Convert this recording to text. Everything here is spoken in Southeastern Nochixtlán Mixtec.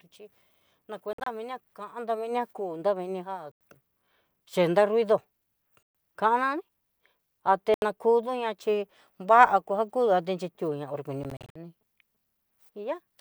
chí nakuenta mini kándo mini kun mini jan, chenda nruido kanani até na kúdo ña chí va'a kuakudo aten chituaña okerimeña ní hi yá.